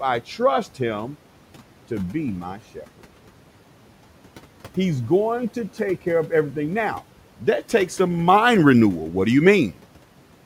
I trust him to be my shepherd. He's going to take care of everything. Now, that takes some mind renewal. What do you mean?